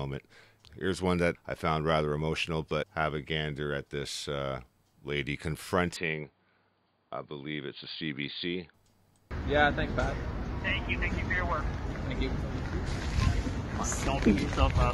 moment here's one that i found rather emotional but have a gander at this uh, lady confronting i believe it's a cbc yeah thanks pat thank you thank you for your work thank you don't beat yourself up